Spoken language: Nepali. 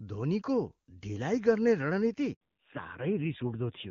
धोनीको ढिलाइ गर्ने रणनीति साह्रै रिसउठ्दो थियो।